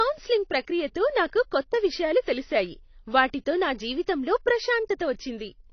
Counselling ప్రక్రియతో నాకు కొత్త విషయాలు తెలిసాయి, వాటితో నా జీవితంలో ప్రశాంతత వచ్చింది.